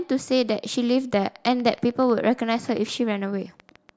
to say that she lived there and that people would recognise her if she ran away